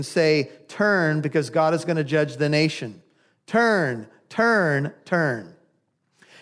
say, Turn, because God is going to judge the nation. Turn, turn, turn.